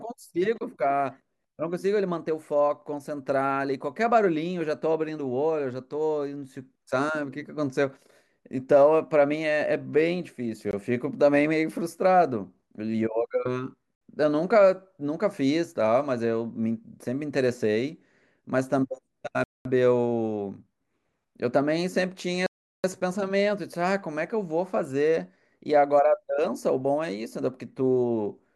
consigo ficar, eu não consigo ele manter o foco, concentrar ali, qualquer barulhinho, eu já tô abrindo o olho, eu já tô, indo se- sabe, o que que aconteceu? Então, para mim é, é bem difícil. Eu fico também meio frustrado. Yoga, eu nunca, nunca fiz, tá? Mas eu me- sempre me interessei. Mas também, sabe, eu, eu também sempre tinha esse pensamento de, ah, como é que eu vou fazer? E agora a dança, o bom é isso, né? Porque tu,